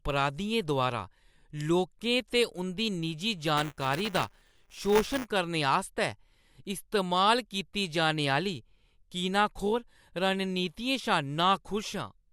अपराधियें द्वारा लोकें ते उंʼदी निजी जानकारी दा शोशन करने आस्तै इस्तेमाल कीती जाने आह्‌ली कीनाखोर रणनीतियें शा नाखुश आं।